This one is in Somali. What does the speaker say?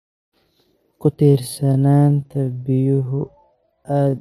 Ku tiirsanaanta biyuhu aad